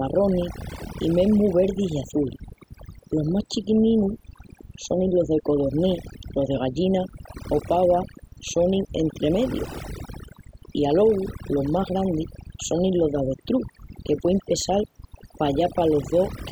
amarronis i mesmu verdis i azulis. Los más chiquinus sonin los de codornís, los de gallina o pava sonin entremedius i alogu los más grandis sonin los d'avetrús que puein pesal pallá palos dos